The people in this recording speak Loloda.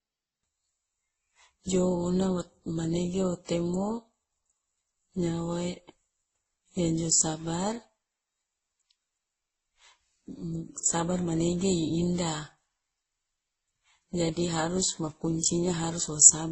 jou una wo manege o temo nyawa ya- yang jo sabar, sabar manege i indah jadi harus wa kuncinya harus wo sabar,